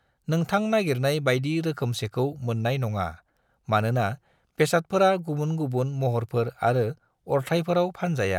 नोंथां नागिरनाय बायदि रोखोमसेखौ मोन्नाय नङा मानोना बेसादफोरा गुबुन-गुबुन महरफोर आरो अरथायफोराव फानजाया।